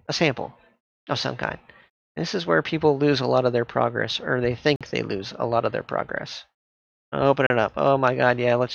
a sample of some kind. This is where people lose a lot of their progress, or they think they lose a lot of their progress. Open it up. Oh my god, yeah, let's